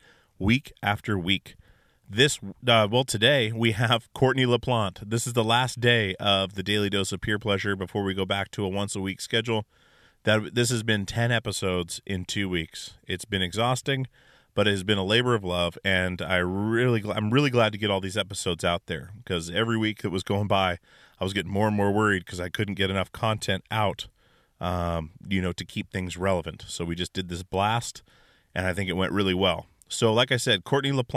week after week. This, uh, well, today we have Courtney LaPlante. This is the last day of the Daily Dose of Pure Pleasure before we go back to a once a week schedule. That This has been 10 episodes in two weeks. It's been exhausting, but it has been a labor of love, and I really, I'm really glad to get all these episodes out there because every week that was going by, I was getting more and more worried because I couldn't get enough content out, um, you know, to keep things relevant. So we just did this blast, and I think it went really well. So, like I said, Courtney LaPlante,